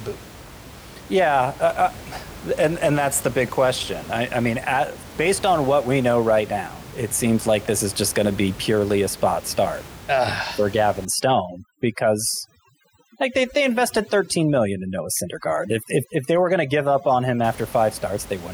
boot. Yeah, uh, uh, and and that's the big question. I, I mean, at, based on what we know right now, it seems like this is just going to be purely a spot start ah. for Gavin Stone because, like, they they invested 13 million in Noah Syndergaard. If if if they were going to give up on him after five starts, they wouldn't